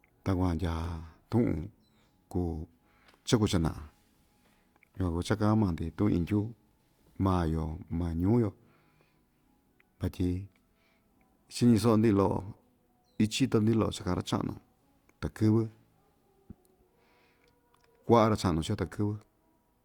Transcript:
takuan ndya tu'un kuu chakuu chana'a yukuan kuu cha‑ka'an maa‑ndi tu'un indyu maa‑yo maa ñuu‑yo vatyi ichiñi so'o‑ndi lo'o ichito‑ndi lo'o cha‑ka'an ra‑cha'nu takɨ́vɨ kua'a ra‑cha'nu ichiyo takɨ́vɨ